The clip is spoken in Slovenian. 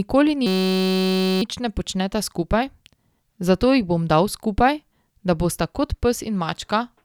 Nikoli nič ne počneta skupaj, zato jih bom dal skupaj, da bosta kot pes in mačka,